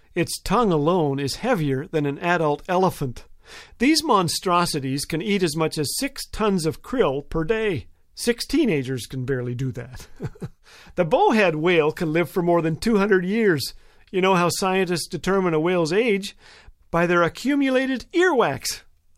Its tongue alone is heavier than an adult elephant. These monstrosities can eat as much as six tons of krill per day. Six teenagers can barely do that. the bowhead whale can live for more than 200 years. You know how scientists determine a whale's age? By their accumulated earwax.